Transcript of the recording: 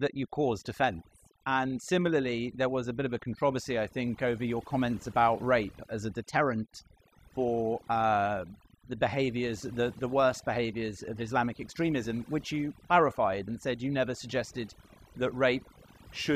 you caused offence. And similarly, there was a bit of a controversy, I think, over your comments about rape as a deterrent for uh, the behaviors, the, the worst behaviors of Islamic extremism, which you clarified and said you never suggested that rape should